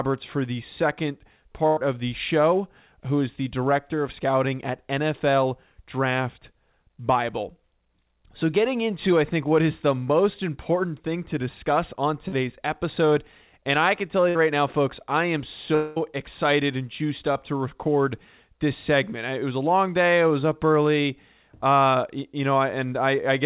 Roberts for the second part of the show, who is the director of scouting at NFL Draft Bible. So, getting into, I think, what is the most important thing to discuss on today's episode. And I can tell you right now, folks, I am so excited and juiced up to record this segment. It was a long day, I was up early. Uh, you know, and I, I